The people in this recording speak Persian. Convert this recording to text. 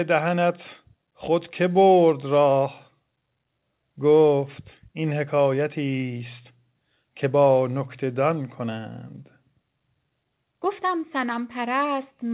دهنت خود که برد راه گفت این حکایتی است که با نکته دان کنند گفتم سنم پرست